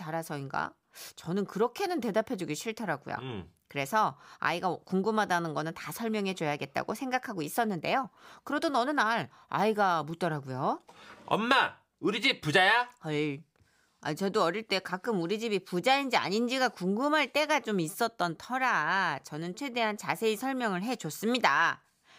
자라서인가? 저는 그렇게는 대답해주기 싫더라고요. 음. 그래서 아이가 궁금하다는 거는 다 설명해 줘야겠다고 생각하고 있었는데요. 그러던 어느 날 아이가 묻더라고요. 엄마, 우리 집 부자야? 헐. 아, 저도 어릴 때 가끔 우리 집이 부자인지 아닌지가 궁금할 때가 좀 있었던 터라 저는 최대한 자세히 설명을 해 줬습니다.